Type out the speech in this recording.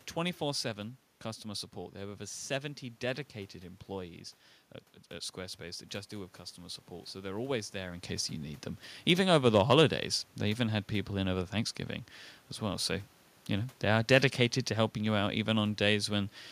24 7 customer support. They have over 70 dedicated employees at, at, Squarespace that just deal with customer support. So they're always there in case you need them. Even over the holidays, they even had people in over Thanksgiving as well. So, you know, they are dedicated to helping you out even on days when